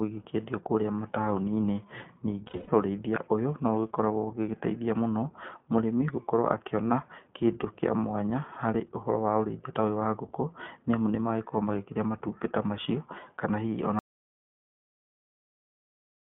ĩkĩendĩo mataũnĩ-inĩ, ningĩ ũrĩithia ũyũ nĩũgĩkoragwo ũgĩteĩthĩa mũno mũrĩmi agĩkorwo akĩona kĩndũ kĩa mwanya harĩ ũhoro wa ũrĩithia ta ũyũ wa ngũkũ nĩ amũ nĩmagĩkoragwo magĩkĩrĩa matũmbĩ ta macio, kana hihi o